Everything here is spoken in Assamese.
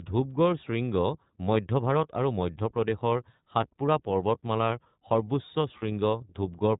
ধূপগড় শৃংগ: মধ্য ভাৰত আৰু মধ্য প্ৰদেশৰ সাতপুৰা পৰ্বতমালাৰ সৰ্বোচ্চ শৃংগ ধূপগড়